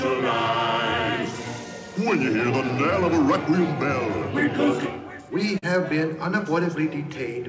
socialize. When you hear the knell of a requiem bell. We're closing. We have been unavoidably detained